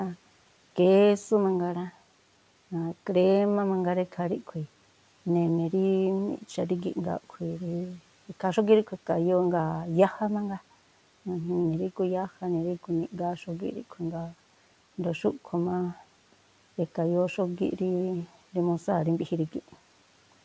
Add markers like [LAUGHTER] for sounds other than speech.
késú mangaa rá, [HESITATION] krémá mangaa rá, ikhaa ríꞌkhui̱ ne̱ni̱ rí miꞌcha̱ rígi̱ꞌ, jngáa̱ a̱ꞌkhui̱ rí ikhaa xógíꞌ ríꞌkhui̱ e̱ka̱yóó, jngáa̱ yaja mangaa, [HESITATION] ni̱rígu yaja ni̱rígu niꞌga̱a̱ xógíꞌ ríꞌkhui̱, jngáa̱ a̱jndo̱o xúꞌkhui̱ má e̱ka̱yóó xógíꞌ rí rimusáa̱ rí mbiꞌji rígi̱ꞌ.